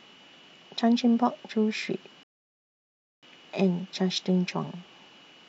Chan Chin Bock Zhu Xu and Justin Zhuang